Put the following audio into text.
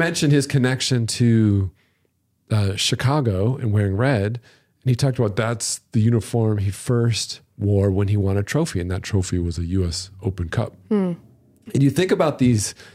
mentioned his connection to uh, Chicago and wearing red. And he talked about that's the uniform he first wore when he won a trophy, and that trophy was a U.S. Open Cup. Hmm. And you think about these